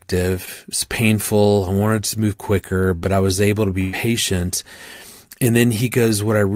perspective it's painful i wanted to move quicker but i was able to be patient and then he goes what i